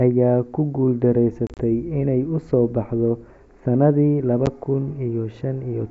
ayaa ku guuldareysatay inay u soo baxdo sanadi laba kuun iyo shan iyo